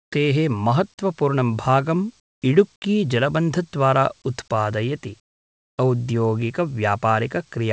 महत्त्वपूर्णं भागम् इडुक्कीजलबन्धद्वारा उत्पादयति, औद्योगिकव्यापारिकक्रियाकलापस्य